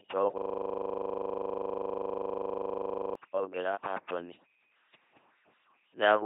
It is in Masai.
too ogira aatoni. Neaku